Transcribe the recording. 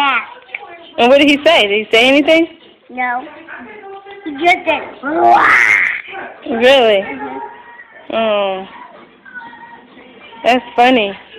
mask. And what did he say? Did he say anything? No just a Really? Mm -hmm. Oh. That's funny.